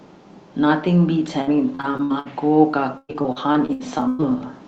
Nothing Beats having Tamago Kake Gohan in Summer